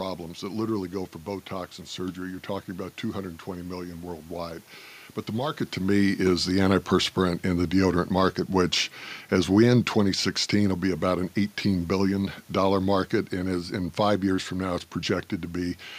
problems that literally go for Botox and surgery, you're talking about 220 million worldwide. But the market to me is the antiperspirant and the deodorant market, which as we end 2016 will be about an $18 billion market. And as in five years from now, it's projected to be